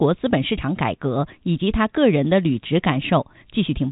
国资本市场改革以及他个人的履职感受。继续听报